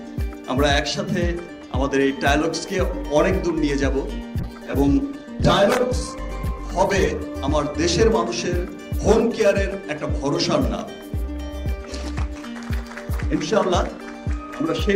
আমরা একসাথে আমাদের এই ডায়ালগসকে অনেক দূর নিয়ে যাব এবং ডায়ালগস হবে আমার দেশের মানুষের হোম কেয়ারের একটা ভরসার নাম ইনশাআল্লাহ আমরা সেই